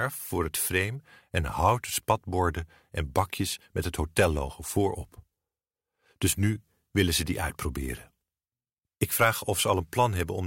voor het frame en houten spatborden en bakjes met het hotellogo voorop. Dus nu willen ze die uitproberen. Ik vraag of ze al een plan hebben om